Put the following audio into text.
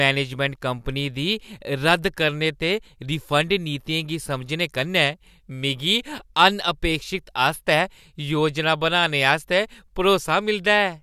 Management company दी रद्द करने ते रिफंड नीतियें गी समझने कन्नै मिगी अनअपेक्षत आस्तै योजना बनाने आस्तै भरोसा मिलदा ऐ।